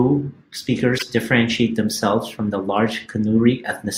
speakers differentiate themselves from the large Kanuri ethnicity.